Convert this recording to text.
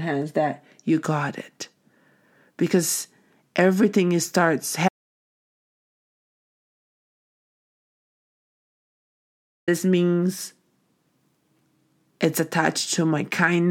has that. You got it because everything starts, this means it's attached to my kindness?